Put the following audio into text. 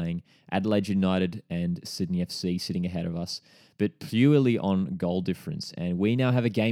playing. Adelaide United and Sydney FC sitting ahead of us, but purely on goal difference. And we now have a game